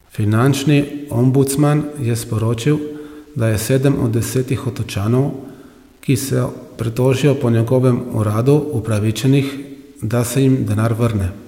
Finančni ombudsman je sporočil, da je sedem od desetih Otočanov, ki se pritožijo po njegovem uradu, upravičenih, da se jim denar vrne.